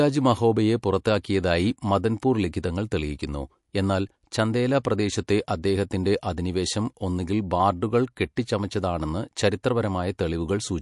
മഹോബയെ പുറത്താക്കിയതായി മദൻപൂർ ലിഖിതങ്ങൾ തെളിയിക്കുന്നു, എന്നാൽ ചന്ദേല പ്രദേശത്തെ അദ്ദേഹത്തിന്റെ അധിനിവേശം ഒന്നുകിൽ ബാർഡുകൾ കെട്ടിച്ചമച്ചതാണെന്ന് ചരിത്രപരമായ തെളിവുകൾ